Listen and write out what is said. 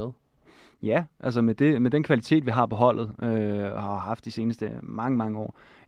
med? Ja, altså med, det, med den kvalitet, vi har på holdet, øh, og har haft de seneste mange, mange år,